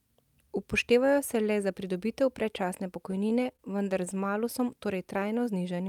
Upoštevajo se le za pridobitev predčasne pokojnine, vendar z malusom, torej trajno nižjim